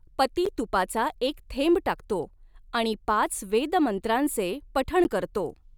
पती तुपाचा एक थेंब टाकतो आणि पाच वेदमंत्रांचे पठण करतो.